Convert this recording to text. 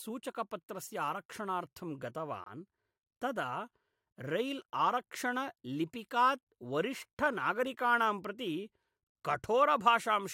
सूचकपत्रस्य आरक्षणार्थं गतवान् तदा रैल्आरक्षणलिपिकात् वरिष्ठनागरिकाणां प्रति कठोरभाषां